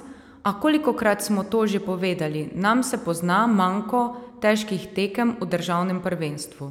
a kolikokrat smo to že povedali, nam se pozna manko težkih tekem v državnem prvenstvu.